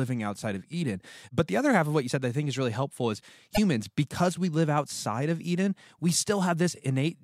living outside of Eden. But the other half of what you said that I think is really helpful is humans, because we live outside of Eden, we still have this innate